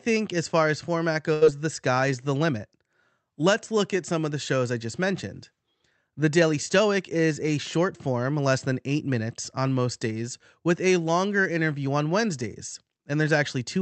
think, as far as format goes, the sky's the limit. Let's look at some of the shows I just mentioned. The Daily Stoic is a short form, less than eight minutes on most days, with a longer interview on Wednesdays. And there's actually two